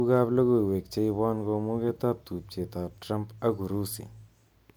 Tukukab logoiwek cheibon komugetab tubjetab Trump ak Urusi